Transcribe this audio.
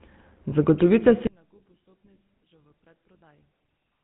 Zagotovite si nakup vstopnic že v predprodaji.